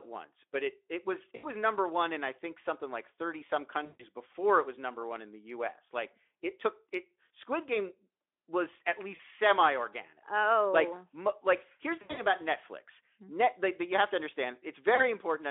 at once, but it it was was number one in I think something like thirty some countries before it was number one in the U.S. Like it took it Squid Game was at least semi organic. Oh, like like here's the thing about Netflix. Mm-hmm. Net that you have to understand. It's very important to